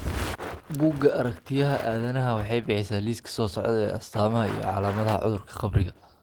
Buugga Aragtiyaha Aadanaha waxay bixisaa liiska soo socda ee astamaha iyo calaamadaha cudurka qabriga.